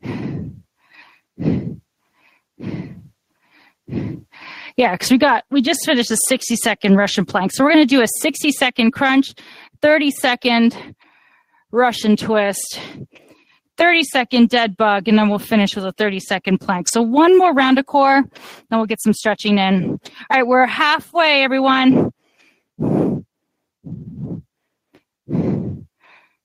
Yeah, because we got, we just finished a 60 second Russian plank. So we're going to do a 60 second crunch, 30 second Russian twist, 30 second dead bug, and then we'll finish with a 30 second plank. So one more round of core, then we'll get some stretching in. All right, we're halfway, everyone.